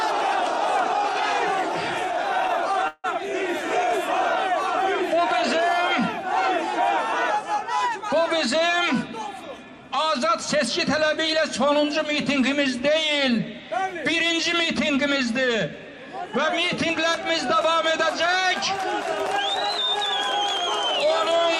Bu bizim bu bizim azat sesçi talebiyle sonuncu mitingimiz değil. Birinci mitingimizdi. Ve mitinglerimiz devam edecek. Onun